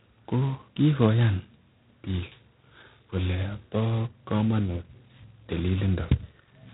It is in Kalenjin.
kikoyan bik kole bo komonut tililindo